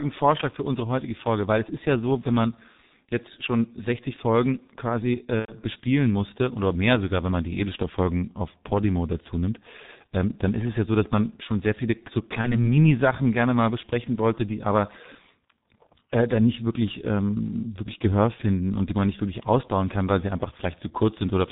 Vorschlag für unsere heutige Folge, weil es ist ja so, wenn man jetzt schon 60 Folgen quasi äh, bespielen musste oder mehr sogar, wenn man die Edelstofffolgen auf Podimo dazu nimmt, ähm, dann ist es ja so, dass man schon sehr viele so kleine Minisachen gerne mal besprechen wollte, die aber äh, dann nicht wirklich, ähm, wirklich Gehör finden und die man nicht wirklich ausbauen kann, weil sie einfach vielleicht zu kurz sind oder